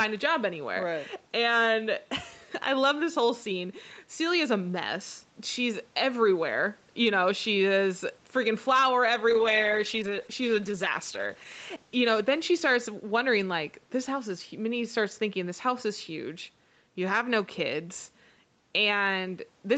find a job anywhere. Right. And I love this whole scene. Celia's a mess. She's everywhere. You know, she is freaking flour everywhere. She's a she's a disaster. You know, then she starts wondering like this house is Minny starts thinking this house is huge. You have no kids. And this